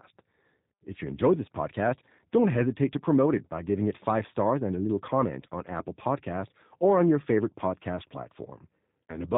If you enjoy this podcast, don't hesitate to promote it by giving it five stars and a little comment on Apple Podcast or on your favorite podcast platform. And above